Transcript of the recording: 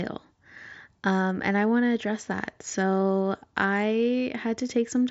um, and I want to address that. So, I had to take some